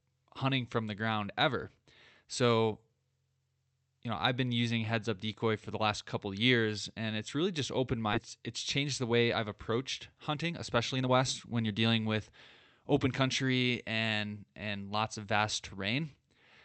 hunting from the ground ever. So you know, I've been using heads up decoy for the last couple years and it's really just opened my It's it's changed the way I've approached hunting, especially in the West when you're dealing with open country and and lots of vast terrain.